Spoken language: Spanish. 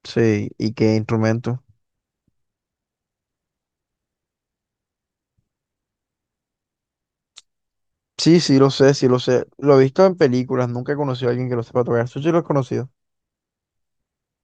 Sí, ¿y qué instrumento? Sí, sí, lo sé, sí, lo sé. Lo he visto en películas, nunca he conocido a alguien que lo sepa tocar. Eso sí lo he conocido.